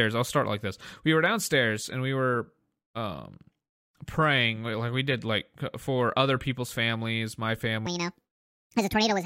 I'll start like this. We were downstairs and we were um praying like we did like for other people's families, my family, you know. As a tornado was